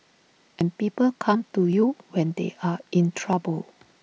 and people come to you when they are in trouble